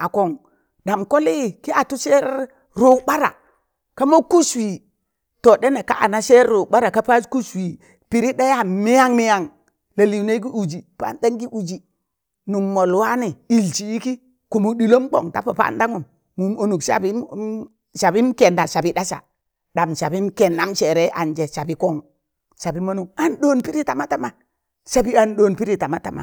a kọn, ɗam kọlị kị atụ sẹẹr rụụg ɓada ka mọk kụs wị to ɗa nẹka ọna sẹẹr rụụg ɓada ka pas kụs wị, pịdị ɗa yaa mịyan mịyan, la lịịgnẹị gị ụzị pandan kị ụzị nụm mọl waanị ịlsị ịkị kụmụk ɗịlọm kọn ta pọ pandanụm, mụm ọnụk sabị miyem sabịm kẹnna sabị ɗasa, ɗam sabịm kennam sẹẹrẹị anzẹ sabị kọn, sabị mọnọn an ɗọọn pịdi tamatama sabi an ɗoon pidi tama tama